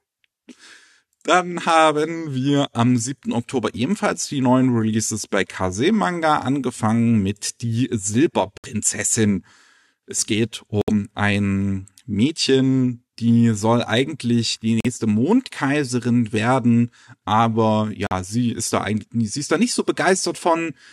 Dann haben wir am 7. Oktober ebenfalls die neuen Releases bei Kase Manga angefangen mit die Silberprinzessin. Es geht um ein Mädchen, die soll eigentlich die nächste Mondkaiserin werden, aber ja, sie ist da eigentlich, sie ist da nicht so begeistert von.